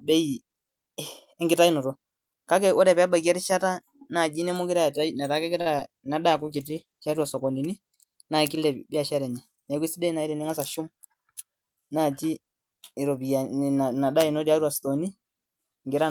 bei enkitainoto kake ore pebaiki erishata naaji nemokire eetae netaa kegira ina daa aaku kiti tiatua isokonini naa kilep biashara enye niaku eisidai naaaji ening'as ashum naaji iropia ina daa ino tiatua istooni igira